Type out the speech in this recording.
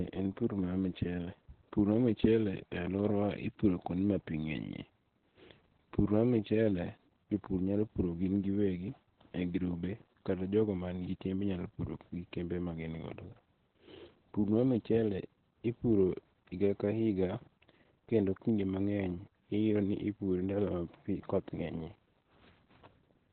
en pur mar michele, pur mar michele e aluorawa iopur kuonde ma pi nge'nyie, pur mar michele, jopur nyalo pur gingiwegi , e grube, kata jogo manigi kemb nyalo puro gi kembe ma gin godogo, pur mar michele ipure higa ka higa kendo kinde mangeny iyudo ni ipure ndalo ma koth nge'nye.